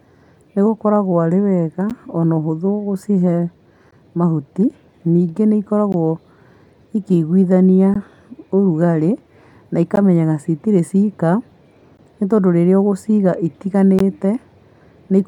nĩ gũkoragwo arĩ wega o na ũhũthũ gũcihe mahuti. Ningĩ nĩ ikoragwo ikĩiguithania ũrugarĩ na ikamenyaga citirĩ cika, nĩ tondũ rĩrĩa ũgũciiga itiganĩte nĩ